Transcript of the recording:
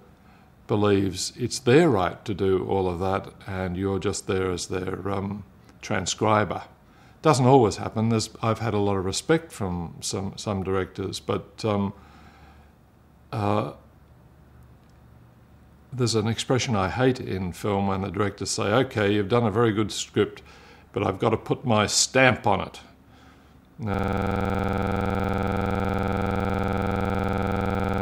believes it's their right to do all of that and you're just there as their um, transcriber. Doesn't always happen. There's, I've had a lot of respect from some, some directors, but um, uh, there's an expression I hate in film when the directors say, okay, you've done a very good script, but I've got to put my stamp on it. Now,